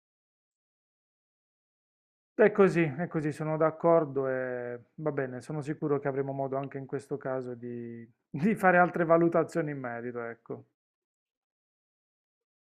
È così, è così, sono d'accordo e va bene, sono sicuro che avremo modo anche in questo caso di, di fare altre valutazioni in merito, ecco.